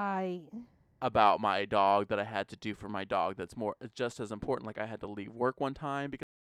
right about my dog that I had to do for my dog that's more just as important like I had to leave work one time because